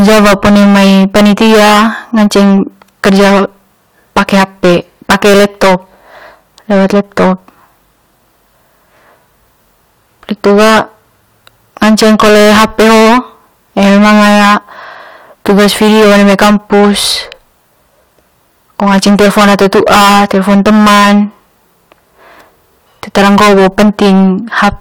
jawab one mia panetia, ngaceng kerja pake hape pake laptop lewat laptop nganceng kole hape ho'o eme manga tugas vidio one mai kampus ko ngaceng telfon ata tua telfon teman hitu tara ngo bo penting hape